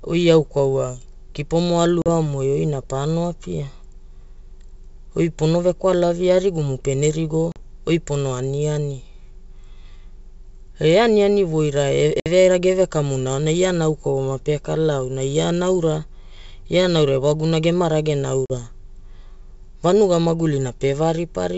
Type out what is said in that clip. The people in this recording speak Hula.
oi au kwaua kipomo alu aomuai oina pano apia. oi pono vekwalavi, arigumu pene rigo, oi pono aniani. E aniani voira eveaira geve kamuna aonai, iana au kwaua mape kalaa auna ia naura, ia naura ewaguna ge maragena aura, vanuga magulina pe va riparia